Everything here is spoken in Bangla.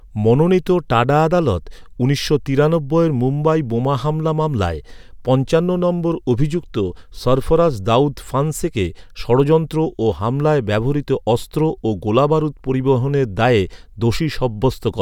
মনোনীত টাডা আদালত, উনিশশো তিরানব্বইয়ের মুম্বাই বোমা হামলা মামলায়, পঞ্চান্ন নম্বর অভিযুক্ত, সরফরাজ দাউদ ফান্সেকে ষড়যন্ত্র ও হামলায় ব্যবহৃত অস্ত্র ও গোলাবারুদ পরিবহনের দায়ে দোষী সাব্যস্ত